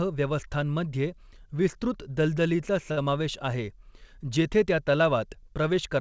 व्यवस्थांमध्ये विस्तृत दलदलीचा समावेश आहे, जेथे त्या तलावात प्रवेश